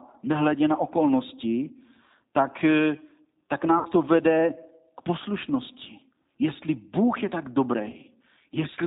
nehledě na okolnosti, tak, eh, tak nás to vede k poslušnosti. Jestli Bůh je tak dobrý, jestli,